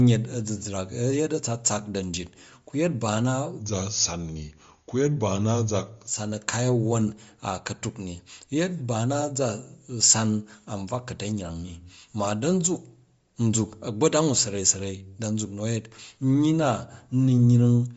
yet a̱zuzrak u̱ yet a̱batsak dan jit, ku yet bana za san ni ku̱ yet ba na za san a̱ kai a̱wwon a ka̱tuk ni, u̱ yet ba na za san a̱n bvwak ka̱ta̱nyrang ni, ma nzuk a̱gba̱dang u sarai sarai dan nzuk nu a̱yet nyyi na n nun yung